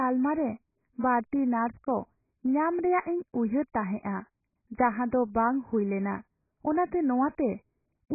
ᱛᱟᱞᱢᱟ ᱨᱮ ᱵᱟᱹᱲᱛᱤ ᱱᱟᱨᱥ ᱠᱚ ᱧᱟᱢ ᱨᱮᱭᱟᱜ ᱤᱧ ᱩᱭᱦᱟᱹᱨ ᱛᱟᱦᱮᱸᱜᱼᱟ, ᱡᱟᱸᱦᱟ ᱫᱚ ᱵᱟᱝ ᱦᱩᱭ ᱞᱮᱱᱟ, ᱚᱱᱟᱛᱮ ᱱᱚᱶᱟᱛᱮ